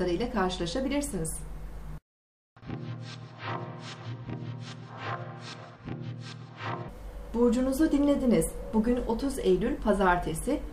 ile karşılaşabilirsiniz. Burcunuzu dinlediniz. Bugün 30 Eylül Pazartesi,